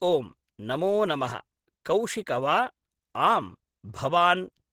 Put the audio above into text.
ओं नमो नमः कौशिक वा आं भवान्